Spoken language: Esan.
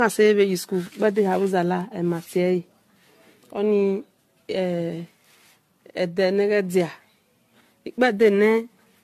eseye yi School kpe deha bhu zala o e matiele oni o e ede neghedia kpedene